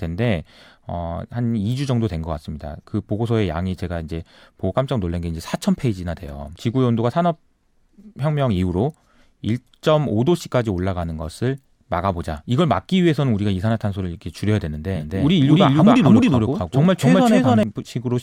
텐데 어, 한 2주 정도 된 것 같습니다. 그 보고서의 양이 제가 이제 보고 깜짝 놀란 게 이제 4천페이지나 돼요. 지구 온도가 산업 혁명 이후로 1.5도씨까지 올라가는 것을 막아보자. 이걸 막기 위해서는 우리가 이산화탄소를 이렇게 줄여야 되는데 우리 인류가 아무리 노력하고 정말 최선의 방식으로